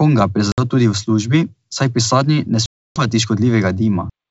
ga je prizadel tudi v službi, saj v pisarni ne puhati škodljivega dima.